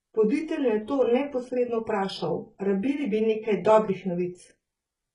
Voditelj je nato neposredno vprašal: "Rabili bi nekaj dobrih novic.